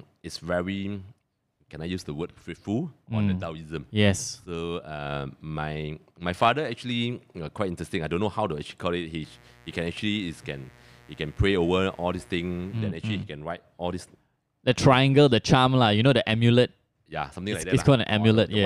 it's very, can I use the word faithful mm. on the mm. Taoism? Yes. So uh, my my father actually uh, quite interesting. I don't know how to actually call it. He he can actually is can he can pray over all these things. Mm. Then actually mm. he can write all this. The triangle, the charm lah. You know the amulet. Yeah, something it's, like that. It's la. called an amulet. yeah.